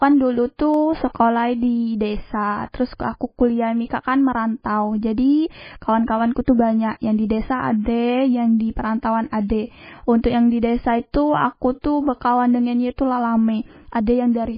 kan dulu tu sekolah e di desa teros aku kuliah mikak kan merantau jadi kawan kawan ku tu banyak yang di desa ade yang di perantauan ade ontok yang didesa itu aku tu bekawan dengan ye tu la lame ade yang dari